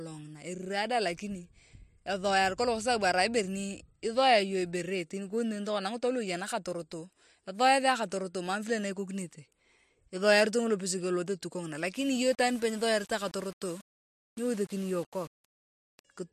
akolong ngina erirae dae lakini ethoyaar kolong sababu arai ibere ni ithoyae iyong ibore teni tokona ngitunga lu eya nakatorot ethoyathi akatorot mam vile ni ikokinete ithoyarito ngilupechek elothe tu kong’ina lakini iyong itwaan nipe nyithoyarit akatoroto nyiwethekini iyong kikook